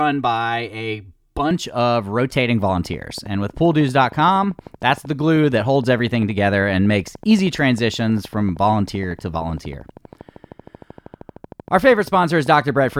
run by a bunch of rotating volunteers. And with PoolDues.com, that's the glue that holds everything together and makes easy transitions from volunteer to volunteer. Our favorite sponsor is Dr. Brett